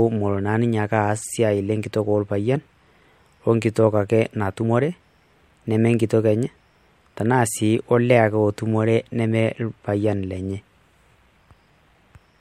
molo naa ninye ake aas esiai lenkitok orpayian, onkitok ake natumore, nemenkitok enye, tanaa si olee ake otumore neme orpayian lenye.